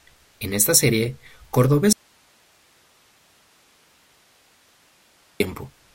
En esta serie, Cordovez tiempo.